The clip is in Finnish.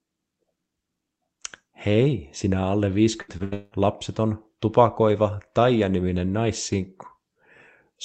Hei, sinä alle 50V lapseton, tupakoiva Taija-niminen naissinkku.